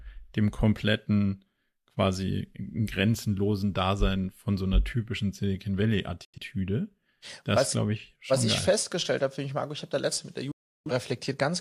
dem kompletten, quasi grenzenlosen Dasein von so einer typischen Silicon Valley-Attitüde. Das glaube ich schon. Was geil. ich festgestellt habe, finde ich, Marco, ich habe da letztens mit der Julia reflektiert, ganz,